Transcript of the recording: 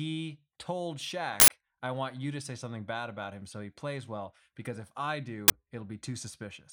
he told Shaq I want you to say something bad about him so he plays well, because if I do, it'll be too suspicious.